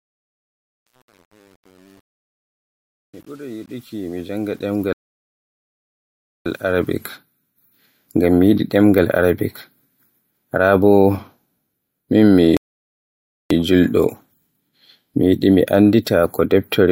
mi jannga ɗemgal goo joni, mi ɓuraay yiɗuki mi jannga ɗemgal Arabic, ngam mi yiɗi ɗemgal Arabik, raa bo min mi jolɗo, mi yiɗi mi anndita ko deftere